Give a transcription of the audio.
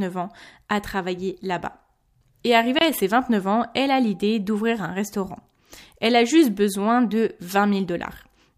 ans, à travailler là-bas. Et arrivée à ses 29 ans, elle a l'idée d'ouvrir un restaurant. Elle a juste besoin de 20 000 dollars.